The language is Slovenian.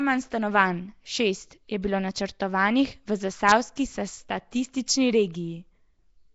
Najmanj stanovanj, šest, je bilo načrtovanih v zasavski statistični regiji.